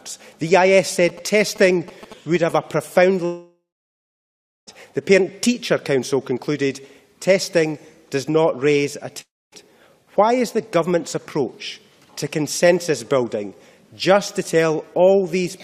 The EIS said testing would have a profoundly The Parent-Teacher Council concluded testing does not raise attainment. Why is the government's approach to consensus building just to tell all these